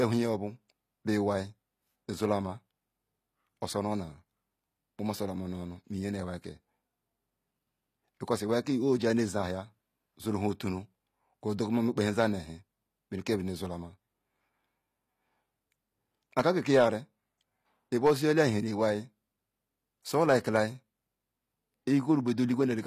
mmenkpal han yaki with iwai izolama mkpoma solama nu nu ma iya na iwai ka because iwai ka oya jiya zen ihia zurum nham oturu gu ru dongum a nkpa ziya nha teibonu ezulama akakeki yari ibuzuyalie ihiren iwai osannal vurul eligwe nu elika